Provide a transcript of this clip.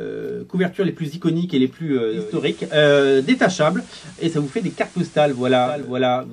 couvertures les plus iconiques et les plus les plus historiques. Des détachables et ça vous fait des cartes postales. Voilà,